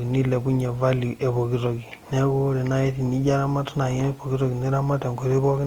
neilepunye valio epooki toki naaku kegol naii tenijo amut nai pooki toki niramatita nenere